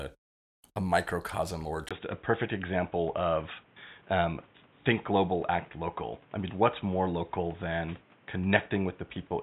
a microcosm or just a perfect example of um, think global, act local. I mean, what's more local than connecting with the people